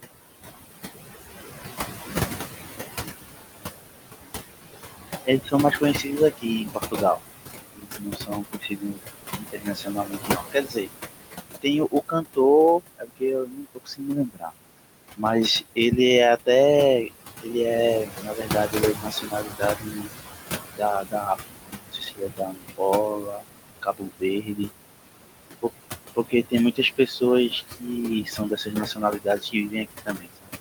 Eles são mais conhecidos aqui em Portugal. Eles não são conhecidos internacionalmente, não. Quer dizer, tem o, o cantor, é porque eu não tô conseguindo me lembrar, mas ele é até, ele é, na verdade, ele é nacionalidade da, da África. Não sei se ele é da Angola, Cabo Verde, po- porque tem muitas pessoas que são dessas nacionalidades que vivem aqui também, sabe?